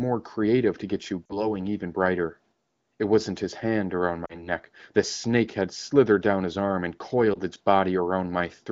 more creative to get you glowing even brighter. It wasn't his hand around my neck. The snake had slithered down his arm and coiled its body around my throat